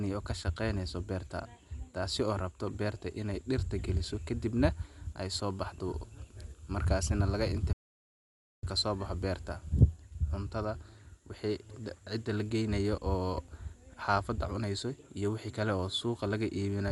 oo ka shaqeneesa berta taasi oo rabto beerta inaay dhirta galiso kadhib nah ay sobaxdo markaasi nah laga intaacdo kasoobo beerta cuntada waxii cidda la geynayo oo xafada cuneyso iyo waxii kale suuqa laga iibinayo